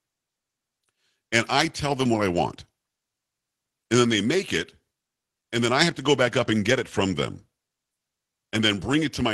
and I tell them what I want, and then they make it, and then I have to go back up and get it from them, and then bring it to my